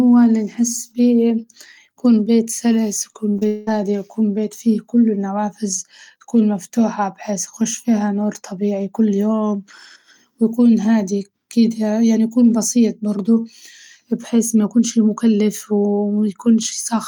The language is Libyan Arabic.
هو اللي نحس فيه يكون بيت سلس يكون بيت هادي ويكون بيت فيه كل النوافز تكون مفتوحة بحيس يخش فيها نور طبيعي كل يوم، ويكون هادي أكيد ي- يعني يكون بسيط برضه بحيس ميكونش مكلف وميكونش صاخب